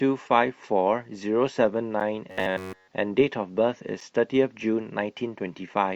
two five four Zero seven nine M and Date of birth IS thirtieth June nineteen twenty five